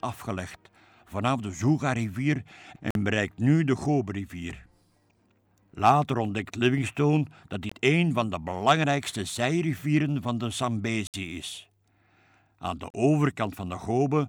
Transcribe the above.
afgelegd vanaf de Zouga-rivier en bereikt nu de Gobe-rivier. Later ontdekt Livingstone dat dit een van de belangrijkste zijrivieren van de Zambezi is. Aan de overkant van de Gobe,